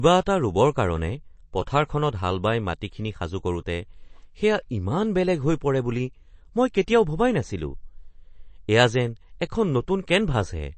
কিবা এটা ৰুবৰ কাৰণে পথাৰখনত হাল বাই মাটিখিনি সাজু কৰোঁতে সেয়া ইমান বেলেগ হৈ পৰে বুলি মই কেতিয়াও ভবাই নাছিলোঁ। এয়া যেন এখন নতুন কেনভাছহে!